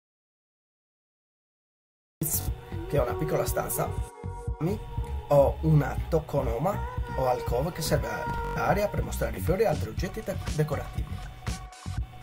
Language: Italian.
chashitsu, che è una piccola stanza o una tokonoma o alcove che serve da area per mostrare i fiori e altri oggetti decorativi.